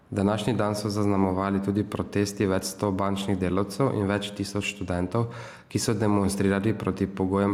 Današnji dan so zaznamovali tudi protesti več sto bančnih delavcev in več tisoč študentov, ki so demonstrirali proti pogojem